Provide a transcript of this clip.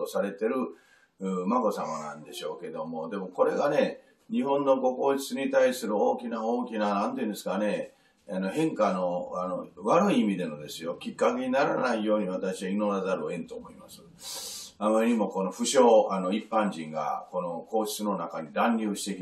とされてる、眞子さまなんでしょうけども、でもこれがね、日本のご皇室に対する大きな大きな、なんていうんですかね、あの変化のあの悪い意味でのですよ、きっかけにならないように私は祈らざるを得んと思います。あまりにもこの不詳、あの一般人がこの皇室の中に乱入してき